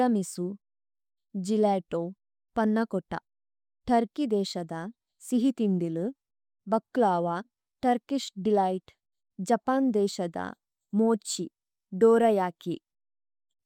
tiramisu, gelato, panna cotta, Turkey ദേശദ സിഹിഥിന്ദുലു, baklava, Turkish delight, Japan ദേശദ, മോഛി, ദോരയകി,